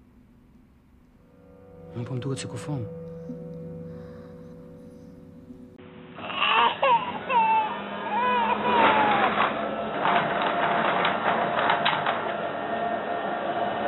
Më po më duhet si ku